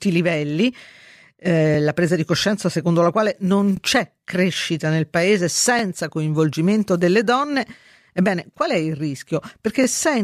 i livelli, eh, la presa di coscienza secondo la quale non c'è crescita nel paese senza coinvolgimento delle donne, Ebbene, qual è il rischio? Perché sento